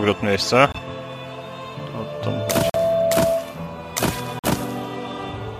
ogród miejsce.